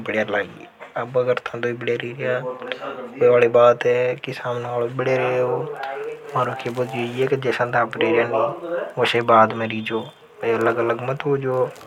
बदीया लागी अब अगर था दो बढ़े रिरिया वह बात है कि शामनालों बढ़े रह। मरो खेबो